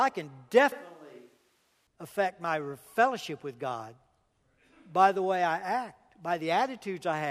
I can definitely affect my fellowship with God by the way I act, by the attitudes I